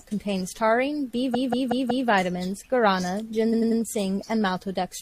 contains taurine, B-vitamins, guarana, ginseng and maltodextrin.